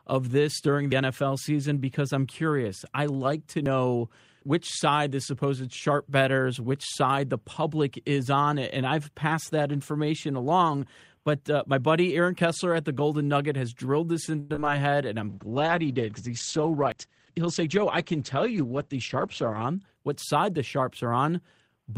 of this during the NFL season because I'm curious. I like to know which side the supposed sharp betters, which side the public is on it. And I've passed that information along. But uh, my buddy Aaron Kessler at the Golden Nugget has drilled this into my head, and I'm glad he did because he's so right he'll say, Joe, I can tell you what the sharps are on, what side the sharps are on,